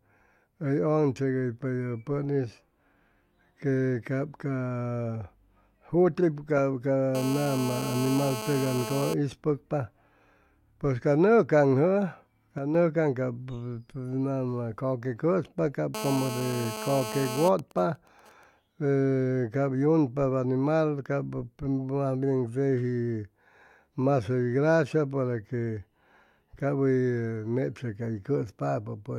hʉy ʉgaŋchegʉypa te pʉn'is que cap ca jutipʉ cap ca nama animal tʉgay ʉn ispʉcpa pues ca nʉʉcaŋ jʉca nʉʉcaŋ cap nama kʉque cʉspa como te kʉque quegwʉtpa cap yumpag animal teji mas hʉy gracia para que cap mechpa cay cʉspapʉ